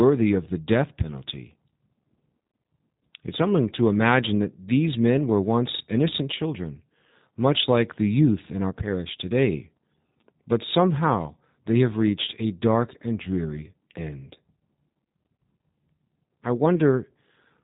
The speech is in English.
worthy of the death penalty. It's something to imagine that these men were once innocent children, much like the youth in our parish today but somehow they have reached a dark and dreary end. I wonder